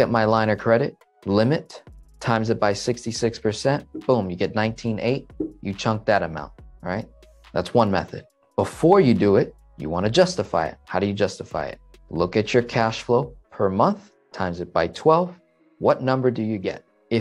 at my line of credit limit, times it by 66%, boom, you get 19.8. You chunk that amount, right? That's one method. Before you do it, you want to justify it. How do you justify it? Look at your cash flow per month, times it by 12, what number do you get?